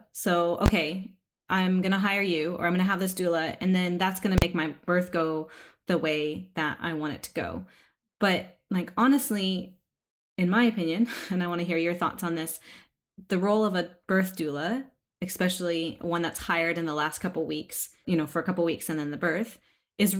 So, okay, I'm going to hire you or I'm going to have this doula. And then that's going to make my birth go the way that I want it to go. But like honestly, in my opinion, and I want to hear your thoughts on this, the role of a birth doula, especially one that's hired in the last couple weeks, you know, for a couple weeks and then the birth, is